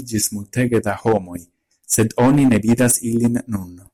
multege da homoj, sed oni ne vidas ilin nun.